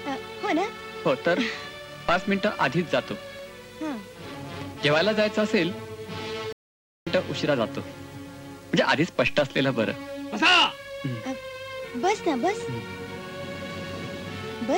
हो ना हो तर पाच मिनिटं आधीच जातो जेवायला जायचं असेल मिनिटं उशिरा जातो म्हणजे आधीच स्पष्ट असलेलं बरं बस ना बस